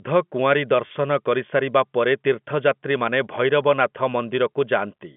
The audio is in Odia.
ଅର୍ଦ୍ଧ କୁଆଁରୀ ଦର୍ଶନ କରିସାରିବା ପରେ ତୀର୍ଥଯାତ୍ରୀମାନେ ଭୈରବନାଥ ମନ୍ଦିରକୁ ଯାଆନ୍ତି ।